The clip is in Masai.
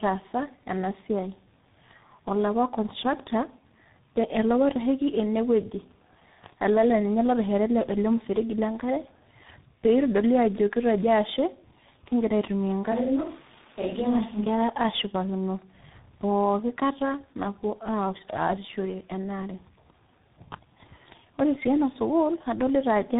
otaasa, enasiai. Olapa constructor, olapa oitasheki enewueji. Ele laninye otesheta ele museregi lenkare, peitodoli ajo kitejo ashe, kigira aitumia enkare ino, egira nkera ashipakino pooki kata napuo aasishore enaare. Ore si ena sukuul, adolita ajo